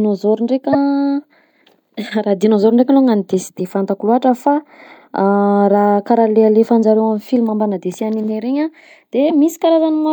dinôzôro ndraika, raha dinôzôro ndraika alongany de sy de fantako loatra fa raha karaha le alefanjareo amy filma mbana dessin animé reny a de misy karazany